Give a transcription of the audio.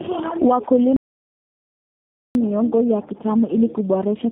Wakulima miongozo ya kitaalamu ili kuboresha